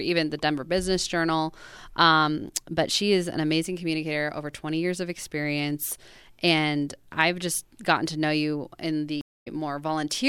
even the Denver Business Journal um, but she is an amazing communicator, over 20 years of experience. And I've just gotten to know you in the more volunteer